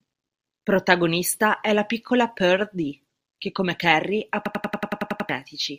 Protagonista è la piccola Pearl Dee che come Carrie ha telecinetici.